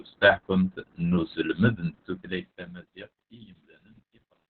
taɛekkumt n uselmed n tutlayt tamaziɣt i yimdanen